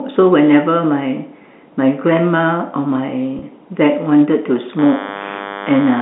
so whenever my my grandma or my dad wanted to smoke and